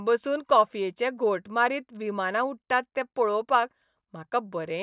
बसून कॉफयेचे घोंट मारीत विमानां उडटात तें पळोवपाक म्हाका बरें